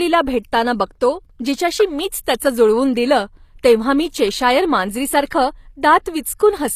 मुलीला भेटताना बघतो जिच्याशी मीच त्याचं जुळवून दिलं, तेव्हा मी चेशायर मांजरीसारखं दात विचकून